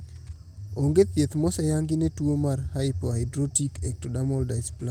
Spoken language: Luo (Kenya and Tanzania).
Onge thieth moseyangi ne tuo mar hypohidrotic ectodermal dysplasia.